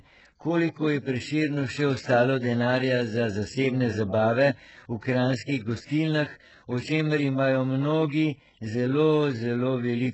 koliko je Prešernu še ostalo denarja za zasebne zabave v kranjskih gostilnah, o čemer imajo mnogi zelo, zelo veliko